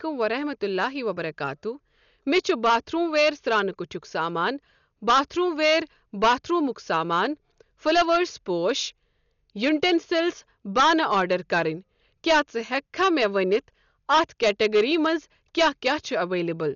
ورحمۃ اللہ تعالٰی وبرکاتہ مےٚ چھُ باتھروٗموَیرسرٛانہٕ کُٹھیُک سامانہٕ باتھروٗموِیر باتھ روٗمُک سامان، فٔلَوٲرٕس پوش، یُٹینسٔلس بانہٕ آرڈر کرٕنۍ کیٛاہ ژٕ ہٮ۪کہٕ مےٚ ونِتھ اَتھ کیٹگری منٛز کیٛاہ کیٛاہ چھُ اویلیبٕل؟